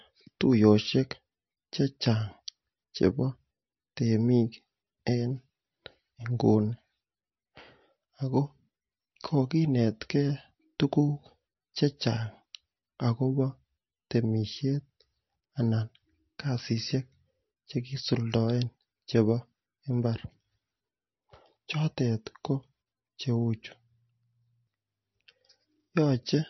tuyoshek che chang' chepo temiik en inguni ako kokinetgei tuguk che chang' chepo temishet anan kasishek che kisuldaen chepo mbar. Chotet ko che u chu, yache